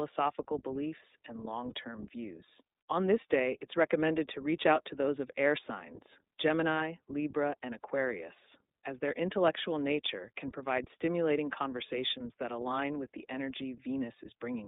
philosophical beliefs and long term views. On this day, it's recommended to reach out to those of air signs Gemini, Libra, and Aquarius as their intellectual nature can provide stimulating conversations that align with the energy Venus is bringing